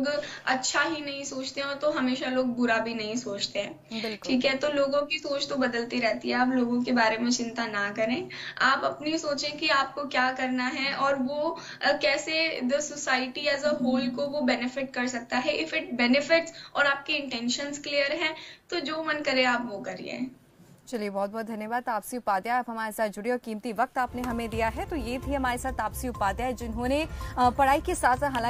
अच्छा ही नहीं सोचते हैं तो हमेशा लोग बुरा भी नहीं सोचते हैं ठीक है तो लोगों की सोच तो बदलती रहती है आप लोगों के बारे में चिंता ना करें आप अपनी सोचें कि आपको क्या करना है और वो कैसे the society as a whole को वो बेनिफिट कर सकता है इफ इट बेनिफिट और आपके इंटेंशन क्लियर है तो जो मन करे आप वो करिए चलिए बहुत बहुत धन्यवाद तापसी उपाध्याय आप हमारे साथ जुड़े और कीमती वक्त आपने हमें दिया है तो ये थी हमारे साथ तापसी उपाध्याय जिन्होंने पढ़ाई के साथ साथ हालांकि